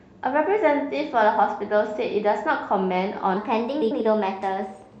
a representative for the hospital said it does not comment on pending legal matters